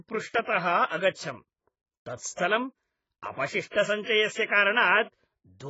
पृष्ठतः अगच्छम्, तत् स्थलं अपशिष्टसञ्चयस्य कारणात्